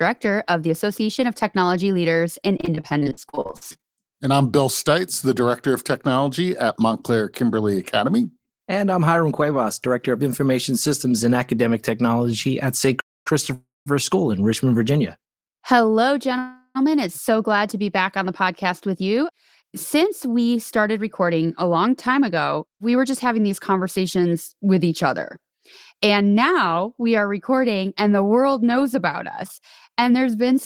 Director of the Association of Technology Leaders in Independent Schools. And I'm Bill Stites, the Director of Technology at Montclair Kimberley Academy. And I'm Hiram Cuevas, Director of Information Systems and Academic Technology at St. Christopher School in Richmond, Virginia. Hello, gentlemen. It's so glad to be back on the podcast with you since we started recording a long time ago, we were just having these conversations with each other. And now we are recording and the world knows about us. And there's been